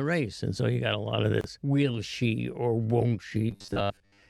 race. And so you got a lot of this will she or won't she stuff.